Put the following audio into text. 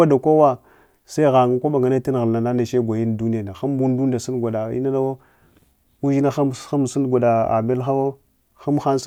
kowa seghangun koba nganne tunahulnana neche gwayuntu duniyana ushinha humb gun gwada melhawo humb hansun